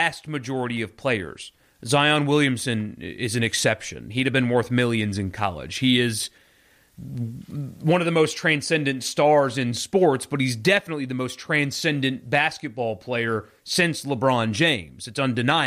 vast majority of players. Zion Williamson is an exception. He'd have been worth millions in college. He is one of the most transcendent stars in sports, but he's definitely the most transcendent basketball player since LeBron James. It's undeniable.